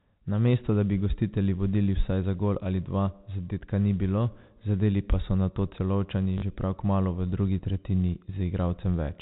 Namesto da bi gostitelji vodili vsaj za gol ali dva, zadetka ni bilo, zadeli pa so nato Celovčani že prav kmalu v drugi tretjini z igralcem več.